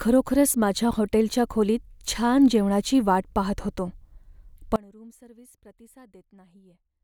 खरोखरच माझ्या हॉटेलच्या खोलीत छान जेवणाची वाट पाहत होतो, पण